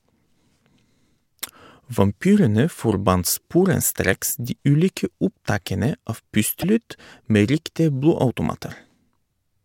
Vampyrene forbant sporenstreks de ulike opptakene av pustelyd med riktige blodautomater.